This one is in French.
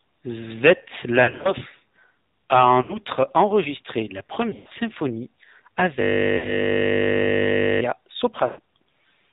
Svetlanov a en outre enregistré la première symphonie, avec soprano.